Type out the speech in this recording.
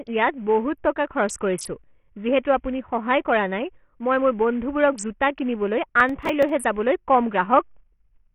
ইয়াত বহুত টকা খৰচ কৰিছো। যিহেতু আপুনি সহায় কৰা নাই মই মোৰ বন্ধুবোৰক জোতা কিনিবলৈ আন ঠাইলৈহে যাবলৈ ক'ম গ্ৰাহক